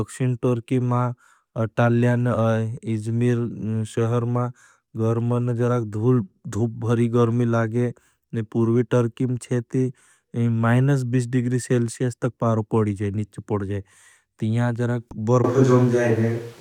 दक्षिन टर्की में इजमीर सेहर में धूब भरी गर्मी लागे। पूर्वी टर्की में माइनस बीस डिग्री सेल्सियस तक पारो पड़ी जाएं। तिहां बर्फ जम जाएं। टर्कीन